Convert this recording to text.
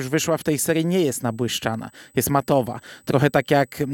wyszła w tej serii, nie jest nabłyszczana. Jest matowa. Trochę tak jak, nie